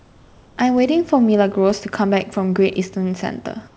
I'm waiting for Milagros to come back from Great Eastern Centre